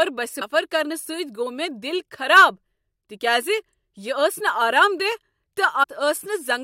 بسہ سفر کرنہٕ سۭتۍ گوٚو مےٚ دل خراب تکیاز یہ ٲس نہٕ آرام دہ تہٕ اتھ ٲس نہٕ زنگن